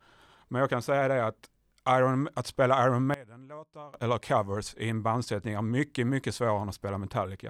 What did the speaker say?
Men jag kan säga det att Iron, att spela Iron Maiden-låtar eller covers i en bandsättning är mycket, mycket svårare än att spela Metallica.